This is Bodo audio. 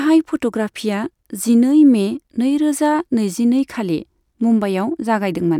गाहाय फट'ग्राफिआ जिनै मे नैरोजा नैजिनैखालि मुम्बाईआव जागायदोंमोन।